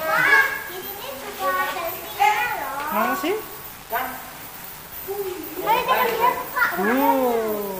Di sini juga ada Mana sih? lihat, Kak. Uh.